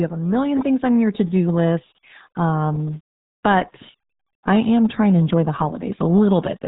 have a million things on your to do list. Um, but I am trying to enjoy the holidays a little bit